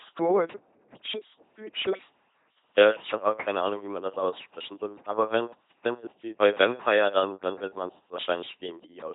geholt. Witches? Witches? Ja, ich habe auch keine Ahnung, wie man das aussprechen soll. Aber wenn es ist wie bei Vampire, dann, dann wird man es wahrscheinlich wie ein I